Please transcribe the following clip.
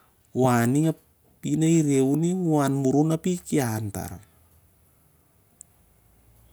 Ina ire u ning, u an murun api ki inan tar.